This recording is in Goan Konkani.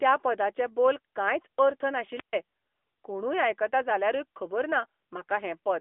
त्या पदाचे बोल कांयच अर्थ नाशिल्ले, कोणूय आयकता जाल्यारूय खबर ना म्हाका हें पद.